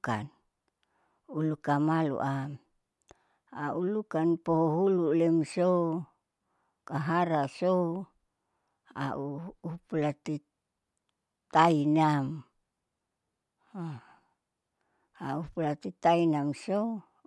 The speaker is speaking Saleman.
ulukan malu am aulukan po hululiamso kaharaso au upulati tainam ahupulati tainamso